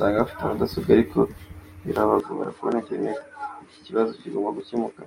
dusanga bafite mudasobwa ariko birabagora kubona internet, iki kibazo kigomba gucyemuka.